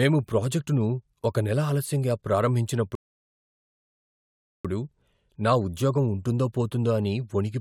మేము ప్రాజెక్ట్ను ఒక నెల ఆలస్యంగా ప్రారంభించినప్పుడు, నా ఉద్యోగ ఉంటుందో పోతుందో అని